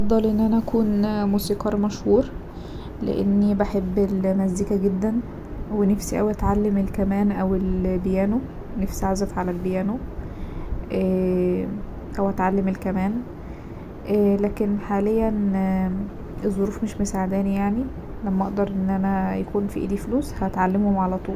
هفضل ان انا اكون موسيقار مشهور لأني بحب المزيكا جدا ونفسي اوي اتعلم الكمان او البيانو نفسي اعزف على البيانو أو اتعلم الكمان لكن حاليا الظروف مش مساعداني يعني لما اقدر ان انا يكون في ايدي فلوس هتعلمهم على طول.